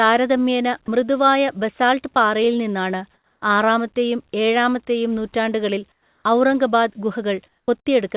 താരതമ്യേന മൃദുവായ ബസാൾട്ട് പാറയിൽനിന്നാണ്, ആറാമത്തെയും ഏഴാമത്തെയും നൂറ്റാണ്ടുകളിൽ ഔറംഗബാദ് ഗുഹകൾ കൊത്തിയെടുക്കപ്പെട്ടത്‌.